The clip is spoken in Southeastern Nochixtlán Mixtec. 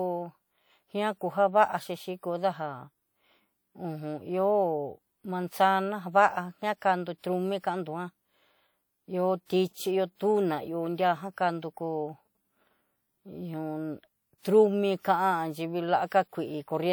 ihá ko java xhixi kudajan uj ihó manzana va ñakando tr e kando jan ihó tichí ihó tuna ihó nria jakan doko ño'o tr i kán chivilaka kuii conrriente